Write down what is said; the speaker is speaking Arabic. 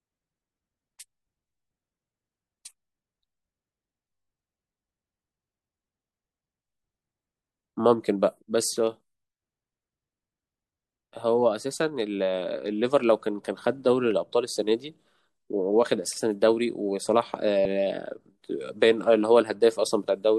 ممكن بقى بس هو اساسا ال- الليفر لو كان كان خد دوري الابطال السنه دي واخد اساسا الدوري وصلاح آه، بين اللي هو الهداف اصلا بتاع الدوري